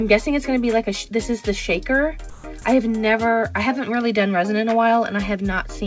guessing it's going to be like a, this is the shaker. I have never, I haven't really done resin in a while, and I have not seen